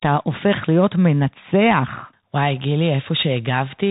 אתה הופך להיות מנצח. וואי, גילי, איפה שהגבתי,